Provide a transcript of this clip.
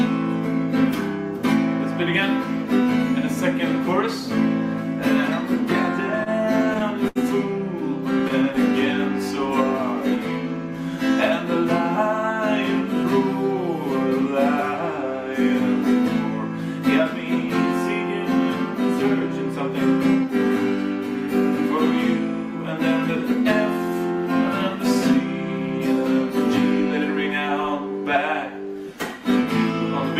This bit again, and a second chorus.